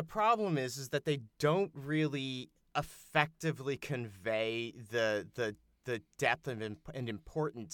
problem is is that they don't really effectively convey the the the depth and, and importance